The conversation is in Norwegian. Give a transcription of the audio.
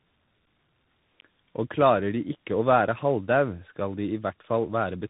Og klarer de ikke å være halvdau, skal de i hvert fall være